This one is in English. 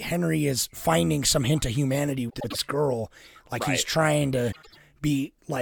henry is finding some hint of humanity with this girl like right. he's trying to be